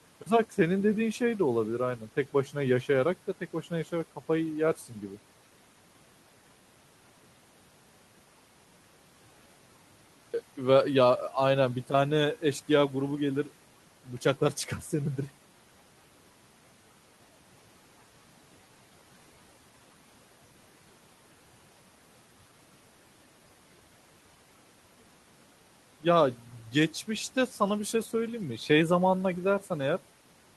Mesela senin dediğin şey de olabilir aynen. Tek başına yaşayarak da tek başına yaşayarak kafayı yersin gibi. Ve ya aynen bir tane eşkıya grubu gelir bıçaklar çıkar seni direkt. Ya geçmişte sana bir şey söyleyeyim mi? Şey zamanına gidersen eğer